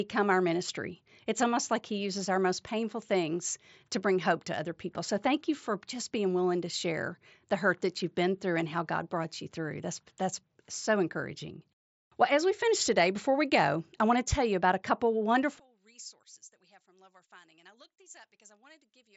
become our ministry. It's almost like He uses our most painful things to bring hope to other people. So thank you for just being willing to share the hurt that you've been through and how God brought you through. That's that's so encouraging. Well, as we finish today, before we go, I want to tell you about a couple wonderful resources that we have from Love Worth Finding. And I looked these up because I wanted to give you